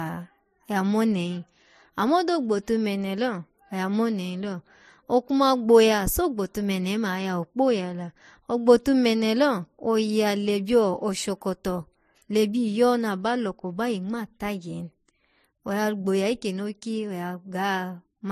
oya-ya mone hin amma odo gbotumene lo, oya mone hin lo okuma gboya so gbotumene me ayawu kpoya la ogbotumene lo oya lebyo oshokoto, le biyo na ba loko ba yi ngma tagye ni oga gboya ikyeni okyi oya ga